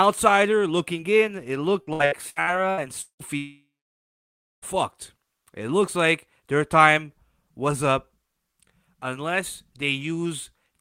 outsider looking in, it looked like Sarah and Sophie, fucked. It looks like their time was up unless they use